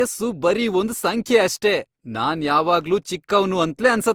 ವಯಸ್ಸು ಬರೀ ಒಂದ್ ಸಂಖ್ಯೆ ಅಷ್ಟೇ. ನಾನ್ ಯಾವಾಗ್ಲೂ ಚಿಕ್ಕವ್ನು ಅಂತ್ಲೇ ಅನ್ಸತ್ತೆ